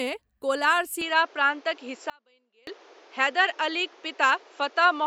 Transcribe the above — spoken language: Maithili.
कोलार सीरा प्रान्तक हिस्सा गेल, हैदर अलीक पिता फतह